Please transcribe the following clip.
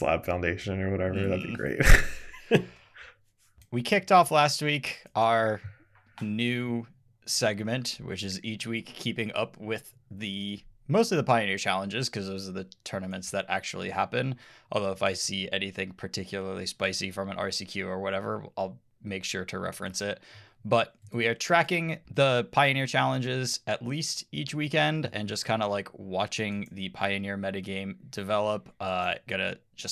slab foundation or whatever, mm. that'd be mm. great. we kicked off last week our new segment, which is each week keeping up with the mostly the Pioneer Challenges because those are the tournaments that actually happen. Although if I see anything particularly spicy from an RCQ or whatever, I'll make sure to reference it. But we are tracking the Pioneer Challenges at least each weekend and just kind of like watching the Pioneer metagame develop. Uh, gonna just